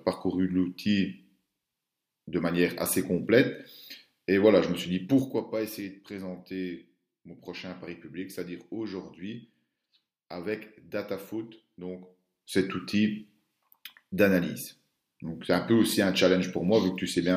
parcouru l'outil de manière assez complète. Et voilà, je me suis dit, pourquoi pas essayer de présenter mon prochain pari public, c'est-à-dire aujourd'hui, avec DataFoot, donc cet outil d'analyse. Donc c'est un peu aussi un challenge pour moi, vu que tu sais bien